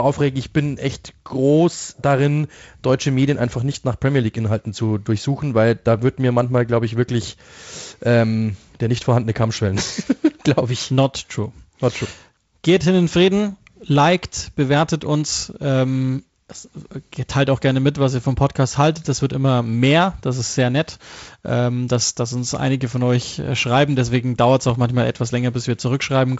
aufregen. Ich bin echt groß darin, deutsche Medien einfach nicht nach Premier League-Inhalten zu durchsuchen, weil da wird mir manchmal, glaube ich, wirklich ähm, der nicht vorhandene Kamm schwellen. glaube ich. Not true. Not true. Geht hin in Frieden, liked, bewertet uns. Ähm, äh, teilt halt auch gerne mit, was ihr vom Podcast haltet. Das wird immer mehr. Das ist sehr nett, ähm, dass, dass uns einige von euch äh, schreiben. Deswegen dauert es auch manchmal etwas länger, bis wir zurückschreiben